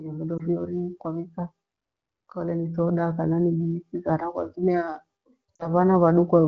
indo pihorie kwavika kole ni thoda kana ni juithikana kwa kutumia vana vadu kole